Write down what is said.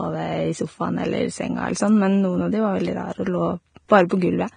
sove i sofaen eller senga eller sånn, men noen av de var veldig rare og lå bare på gulvet.